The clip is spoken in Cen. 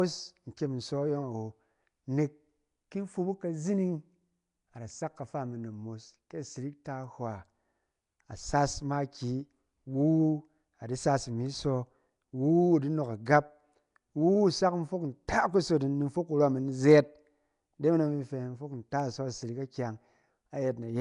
kabos, in kyem in sɔ ayɔng awo, nɛk ki in fubuk kazining a da sak kafa min da mos, ke asirik ta hwa, a sas makiyi, iwu wu a di sas imi sɔ, iwu wu a di nɔɔk agap, iwu wu a di sak in fok nta kusot'in, ni in fok kurɔm'in zɛɛt. Ide me dɔng fin in fɛ in fok nta isɔ asirik akyang ayɛt nayak